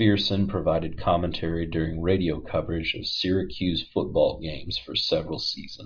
MacPherson provided commentary during radio coverage of Syracuse football games for several seasons.